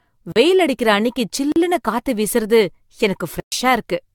வெயில் அடிக்கிற அன்னிக்கு சில்லுனு காத்து வீசுறது எனக்கு ஃப்ரெஷா இருக்கு